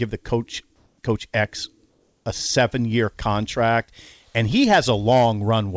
give the coach coach X a 7-year contract and he has a long runway.